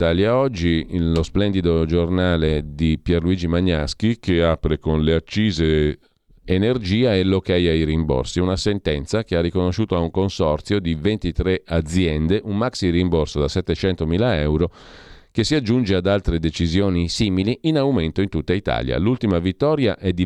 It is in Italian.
Italia Oggi, lo splendido giornale di Pierluigi Magnaschi che apre con le accise energia e l'ok ai rimborsi, una sentenza che ha riconosciuto a un consorzio di 23 aziende un maxi rimborso da 700.000 euro che si aggiunge ad altre decisioni simili in aumento in tutta Italia. L'ultima vittoria è di